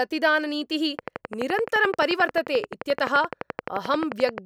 प्रतिदाननीतिः निरन्तरं परिवर्तते इत्यतः अहं व्यग्रः